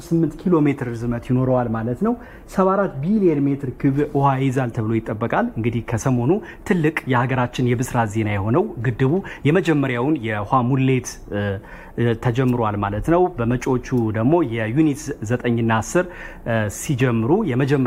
ኪሎ ሜትር ርዝመት ይኖረዋል ማለት ነው። 74 ቢሊየን ሜትር ክብ ውሃ ይይዛል ተብሎ ይጠበቃል። እንግዲህ ከሰሞኑ ትልቅ የሀገራችን የብስራት ዜና የሆነው ግድቡ የመጀመሪያውን የውሃ ሙሌት ተጀምሯል ማለት ነው። በመጪዎቹ ደግሞ የዩኒት 9ና 10 ሲጀምሩ የመጀመሪያው